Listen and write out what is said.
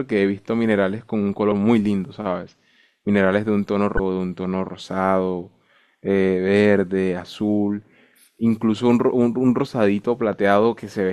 porque he visto minerales con un color muy lindo, ¿sabes? Minerales de un tono rojito, de un tono rosado, eh, verde, azul, incluso un, ro- un- un rosadito plateado que se ve